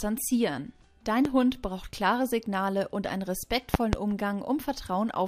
distanzieren. Dein Hund braucht klare Signale und einen respektvollen Umgang, um Vertrauen